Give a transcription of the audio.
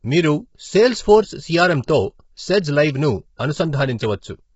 మీరు Salesforce CRM తో Sage Live ను అనుసంధానించవచ్చు,